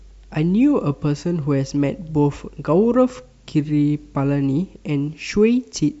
I knew A Person Who has Met Both Gaurav Kripalani and Shui Tit